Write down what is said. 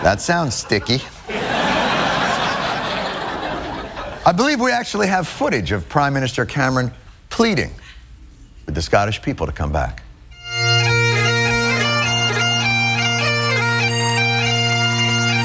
that sounds sticky. I believe we actually have footage of Prime Minister Cameron pleading with the Scottish people to come back.